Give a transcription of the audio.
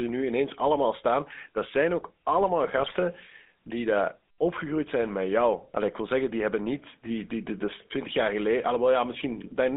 er nu ineens allemaal staan. Dat zijn ook allemaal gasten die daar opgegroeid zijn met jou. Allee, ik wil zeggen, die hebben niet... Die, die, dat is twintig jaar geleden. Alhoewel, ja, misschien net